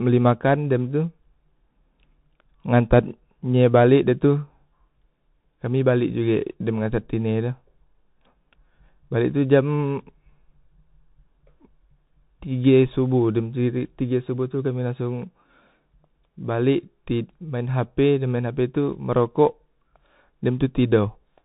beli makan dem tu ngantat nye balek da tu kami balek jugek dem ngantat tine tu, balek tu jam tige soboh, dem tige soboh tu kami langsong balek, tid maen hp dem maen hp tu, merokok dem tu tido,